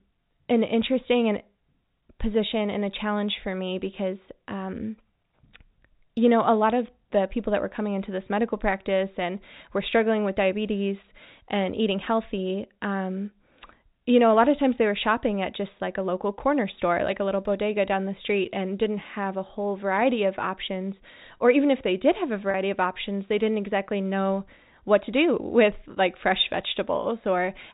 an interesting and position and a challenge for me because, um, you know, a lot of the people that were coming into this medical practice and were struggling with diabetes and eating healthy, um, you know, a lot of times they were shopping at just like a local corner store, like a little bodega down the street, and didn't have a whole variety of options. Or even if they did have a variety of options, they didn't exactly know what to do with like fresh vegetables or